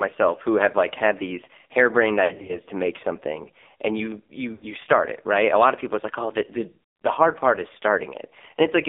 myself who have like had these harebrained ideas to make something and you you you start it, right? A lot of people it's like, "Oh, the the the hard part is starting it. And it's like